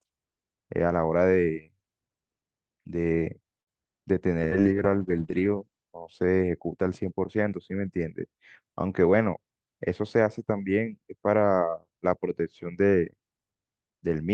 eh, a la hora de, de, de tener el libre albedrío no se ejecuta al cien por ciento ¿sí me entiendes? Aunque bueno, eso se hace también para la protección del